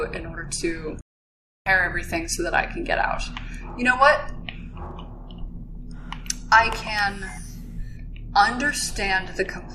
in order to repair everything so that I can get out. You know what? I can understand the